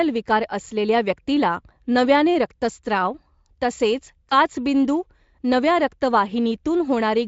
विकार असलेल्या व्यक्तीला नव्याने रक्तस्त्राव, तसेच काचबिंदू, नव्या रक्तवाहिनीतून होणारी